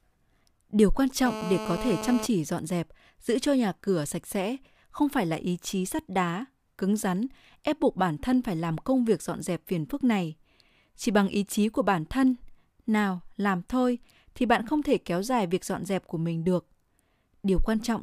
Điều quan trọng để có thể chăm chỉ dọn dẹp, giữ cho nhà cửa sạch sẽ không phải là ý chí sắt đá, cứng rắn, ép buộc bản thân phải làm công việc dọn dẹp phiền phức này. Chỉ bằng ý chí của bản thân, nào làm thôi thì bạn không thể kéo dài việc dọn dẹp của mình được. Điều quan trọng